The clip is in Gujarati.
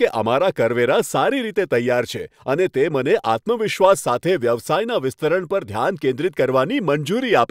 કે અમારા કરવેરા સારી રીતે તૈયાર છે અને તે મને આત્મવિશ્વાસ સાથે વ્યવસાયના વિસ્તરણ પર ધ્યાન કેન્દ્રિત કરવાની મંજૂરી આપે